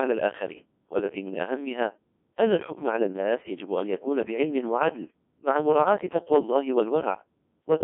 على الآخرين والتي من أهمها أن الحكم على الناس يجب أن يكون بعلم وعدل مع مراعاة تقوى الله والورع